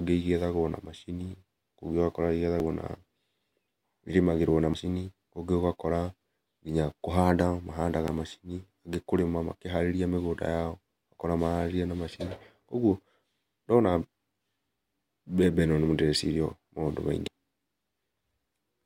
kũngĩ igethagwo na macini kũngĩ ũgakora ĩrĩmagĩrwo na macini kũngĩ ũgakora nginya kũhanda mahandaga na macini kũngĩ kũrĩma kĩharĩria mĩgũnda yao ũgakora maraharĩria na macini kũogũo ndona mbembe ĩno nĩ ndĩreciria maũndũ maingĩ